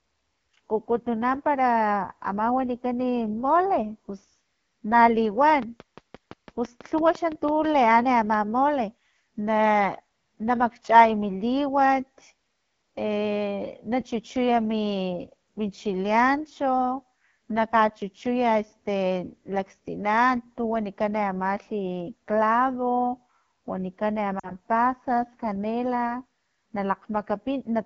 kukutuna para ama wanikan ni mole pus na liwan, pus lhuwa xa tu lian- lian ama mole na namakchay mi liwat e nachuchuy mimi chileancho na kachuchuya este lakstina, tu wanikani amalhi, clavo, wanikani ama pasas, canela, nalakgmakapin na